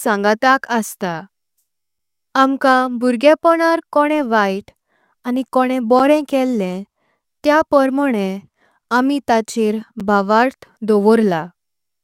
संगटक असता। आमकाम भुर्गेआपण्णर कोण्ने वैत्त आणि कोण्ने बोरें केले। त्या पोरमोंणें आमी ताचेर भवर्त डोवोरला